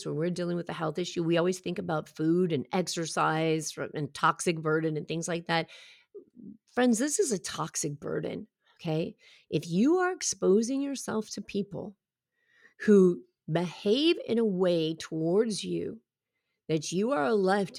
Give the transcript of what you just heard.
when we're dealing with a health issue, we always think about food and exercise and toxic burden and things like that. Friends, this is a toxic burden. Okay. If you are exposing yourself to people who behave in a way towards you that you are left